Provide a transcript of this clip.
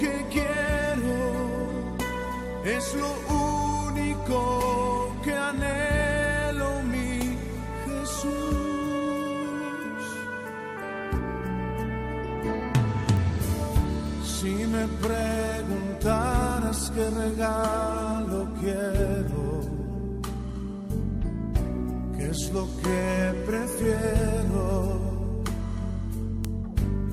que quiero, es lo único que anhelo, mi Jesús. Si me pre que regalo quiero, qué es lo que prefiero